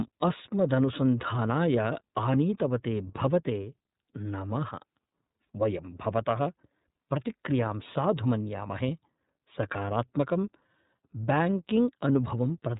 अस्मदनुसन्धानाय आनीतवते भवते नमः, वयं भवतः प्रतिक्रियां साधु मन्यामहे, सकारात्मकं ब्याङ्किङ्ग्अनुभवं